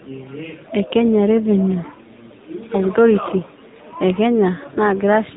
e kenya revenue authority e kenya naagira